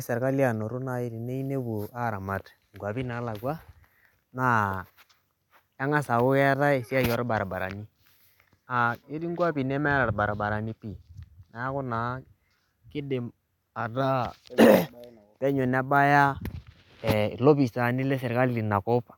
lorpolisi teneyieu nepuo aramat inkuapi naalakwa naa engas aaku keetai esiai olbaribarani Keetai ingwapi nemeeta ilbaribarani naa keidim ataa penyo nebaya ilopisaani lorpolisi aabaya inakop